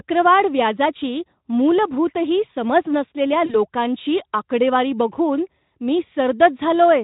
चक्रवाढ व्याजाची मूलभूतही समज नसलेल्या लोकांची आकडेवारी बघून मी सर्दच झालोय.